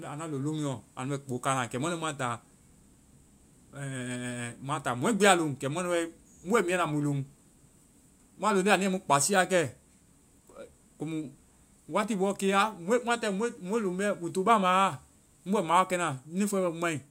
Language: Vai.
anua loŋ loomuɛ lɔ kpokaa na. Kɛ muanu wae, mua taa-ɛ, ɛ, ɛ mua taa. Mɔɛ gbi a loŋ. Kɛ muanu wae, mu bɛ miinya na mui loŋ. Mua loŋnda, anui mu kpasii wa kɛ. Komu wáati bɔ kea-mua tae mu be loŋ bɛ. Mui to baaŋ ma wa. Mu bɛ mawɔ kɛna. Unifɔɛŋ uniform bɛ mu mai.